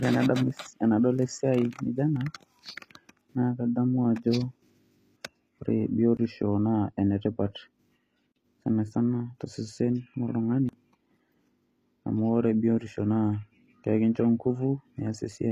enadamu enadol esiai nijo ena, na kadamu ajo ore biotisho naa enetipat sanasana tosesen loltung'ani, amu ore biotisho naa ekincho ngufu nias esiai,